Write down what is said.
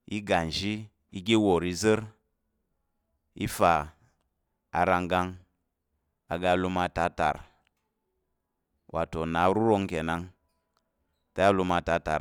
i ga nzhi i ga wòr izər i fa i ga aranggang aga alum atartar wato nna arurong kenan te alum atartar